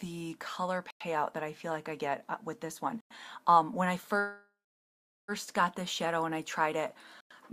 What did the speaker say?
the color payout that I feel like I get uh, with this one. Um, when I first got this shadow and I tried it,